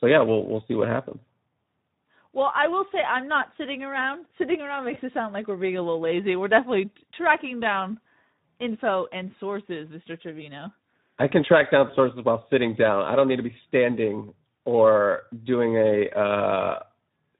yeah, we'll we'll see what happens. Well, I will say I'm not sitting around. Sitting around makes it sound like we're being a little lazy. We're definitely t- tracking down info and sources, Mr. Trevino. I can track down sources while sitting down. I don't need to be standing or doing a uh,